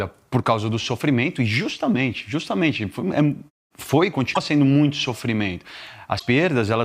por causa do sofrimento e justamente, justamente foi, é, foi continua sendo muito sofrimento. As perdas, elas